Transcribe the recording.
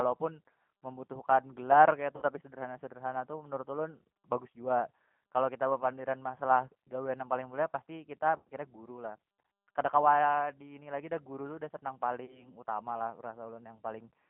walaupun membutuhkan gelar keitu tapi sederhana- sederhana tu menurut ulun bagus jua kalo kita bepanderan masalah gawian nang paling mulia pasti kita mikirnya guru lah kada kawa di ini lagi dah guru tu dasar nang paling utama lah rasa ulun nang paling